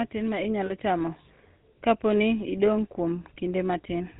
matin ma inyalo chamo kapo ni idong' kuom kinde matin.